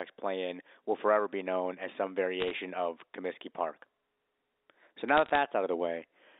Sox play in will forever be known as some variation of Comiskey Park. So now that that's out of the way,